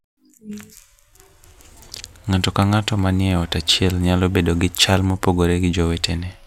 Ng'ato ka ng'ato manie ot achiel nyalo bedo gi chal mopogore gi jowetene.